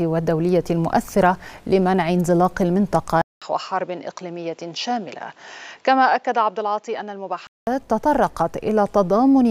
والدولية المؤثرة لمنع انزلاق المنطقة نحو حرب إقليمية شاملة كما أكد عبد العاطي أن المباحثات تطرقت إلى تضامن